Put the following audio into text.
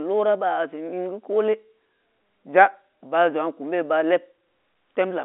loora, ba asin in geu koole, za’ zangna ba’ kum yere ba leb tem